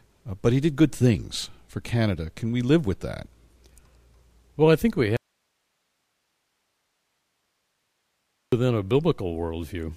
uh, but he did good things for Canada. Can we live with that? Well, I think we within a biblical worldview,